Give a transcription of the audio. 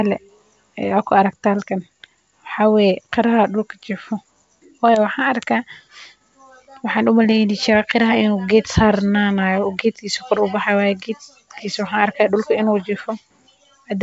leh ee aad ku aragto halkan, waxaa weye qiraha durka jifo, wayo waxan arka waxan u maleyni jire qiraha in u geed sar nani jire oo geedkasa kor u ubaxaya wayo maxaa an arka in u geedkisa dulka jifo, madama